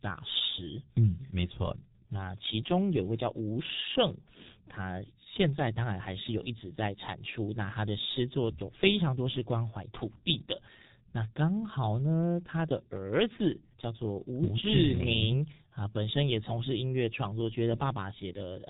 大师。嗯，没错。那其中有一位叫吴胜，他现在当然还是有一直在产出。那他的诗作有非常多是关怀土地的。那刚好呢，他的儿子叫做吴志宁啊，本身也从事音乐创作，觉得爸爸写的